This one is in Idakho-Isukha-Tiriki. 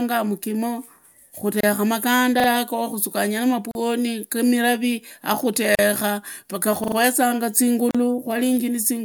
mivavi akhutegha gaga kwezanga zingulu, kwaringi nizingulu